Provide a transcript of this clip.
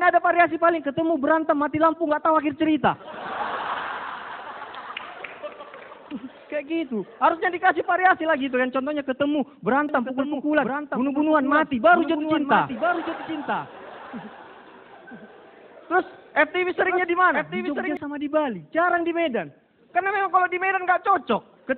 ada variasi paling ketemu, berantem, mati lampu, nggak tahu akhir cerita. Kayak gitu. Harusnya dikasih variasi lagi tuh. kan. Contohnya ketemu, berantem, pukul-pukulan, bunuh-bunuhan, mati, baru jatuh cinta. Terus FTV seringnya di mana? Di Jogja sama di Bali. Jarang di Medan. Karena memang kalau di Medan gak cocok.